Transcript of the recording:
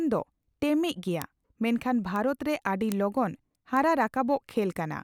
ᱫᱚ ᱴᱮᱢᱮᱡ ᱜᱮᱭᱟ, ᱢᱮᱱᱠᱷᱟᱱ ᱵᱷᱟᱨᱚᱛ ᱨᱮ ᱟᱹᱰᱤ ᱞᱚᱜᱚᱱ ᱦᱟᱨᱟ ᱨᱟᱠᱟᱵᱚᱜ ᱠᱷᱮᱞ ᱠᱟᱱᱟ